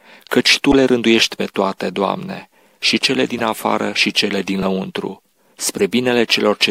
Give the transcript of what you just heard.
căci Tu le rânduiești pe toate, Doamne, și cele din afară și cele din lăuntru, spre binele celor ce